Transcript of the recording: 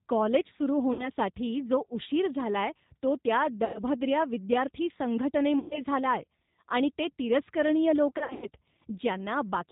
college सुरू होण्यासाठी जो उशीर झालाय तो त्या दळभद्र्या विद्यार्थी संघटनेमुळे झालाय आणि ते तिरस्करणीय लोक आहेत, ज्यांना